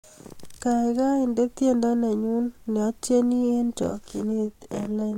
Gaigai indene tyendo nenyu natyeni eng chakchinet eng